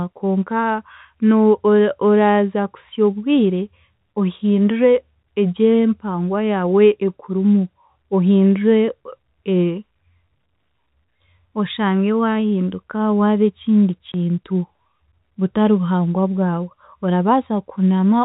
konka no- ora- ora- oraaza kuhisa obwire, ohindure egye empangwa yaawe ekurimu ohindure e- oshange waahinduka waaba ekindi kintu butari buhangwa bwawe, orabaasa kuhunama